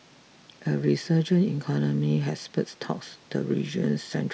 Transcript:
a resurgent economy has spurred talks the region's central